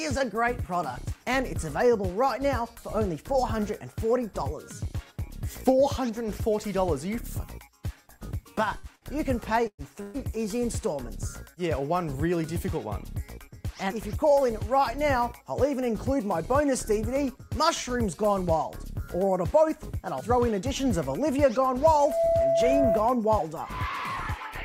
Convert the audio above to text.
a great product, and it's available right now for only $440. $440? Are you fucking... But you can pay in three easy installments. Yeah, or one really difficult one. And if you call in right now, I'll even include my bonus DVD, Mushrooms Gone Wild. Or order both, and I'll throw in editions of Olivia Gone Wild and Jean Gone Wilder.